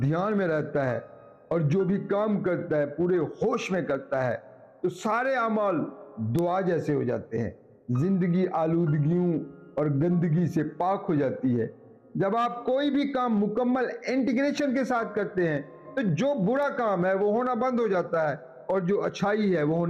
دھیان میں رہتا ہے اور جو بھی کام کرتا ہے پورے ہوش میں کرتا ہے تو سارے اعمال دعا جیسے ہو جاتے ہیں زندگی آلودگیوں اور گندگی سے پاک ہو جاتی ہے جب آپ کوئی بھی کام مکمل انٹیگریشن کے ساتھ کرتے ہیں تو جو برا کام ہے وہ ہونا بند ہو جاتا ہے اور جو اچھائی ہے وہ ہونا